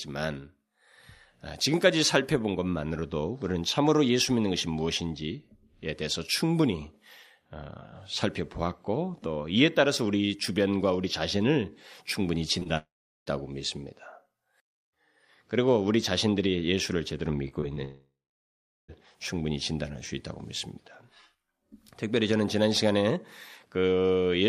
있겠지만 아, 지금까지 살펴본 것만으로도 우리는 참으로 예수 믿는 것이 무엇인지 대해서 충분히 어, 살펴보았고 또 이에 따라서 우리 주변과 우리 자신을 충분히 진단할 있다고 믿습니다. 그리고 우리 자신들이 예수를 제대로 믿고 있는지 충분히 진단할 수 있다고 믿습니다. 특별히 저는 지난 시간에 그